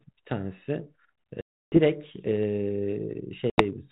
tanesi e, direkt e, şeydeydi